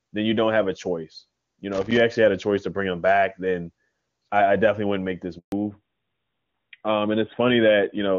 then you don't have a choice. You know, if you actually had a choice to bring him back, then I, I definitely wouldn't make this move. Um, and it's funny that you know